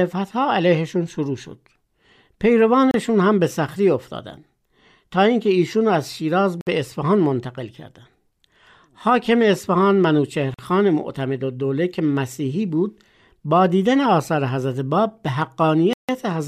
ها علیهشون شروع شد پیروانشون هم به سختی افتادن تا اینکه ایشون از شیراز به اصفهان منتقل کردند. حاکم اصفهان منوچهرخان معتمد و دوله که مسیحی بود با دیدن آثار حضرت باب به حقانیت حضرت